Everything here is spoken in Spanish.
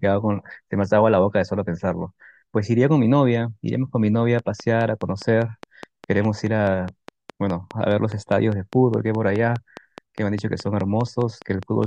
quedo con, se me hace agua la boca de solo pensarlo. Pues iría con mi novia, iríamos con mi novia a pasear, a conocer. Queremos ir a, bueno, a ver los estadios de fútbol que hay por allá, que me han dicho que son hermosos, que el fútbol